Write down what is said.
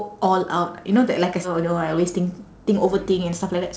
all out you know that like I or you know I always think think overthink and stuff like that